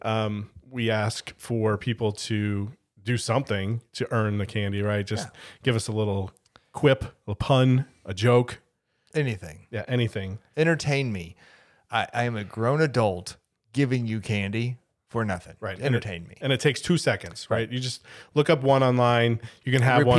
um, we ask for people to do something to earn the candy, right? Just yeah. give us a little quip, a pun, a joke, anything. Yeah, anything. Entertain me. I, I am a grown adult giving you candy for nothing. Right. Entertain and it, me. And it takes two seconds, right? You just look up one online. You can have Repeat one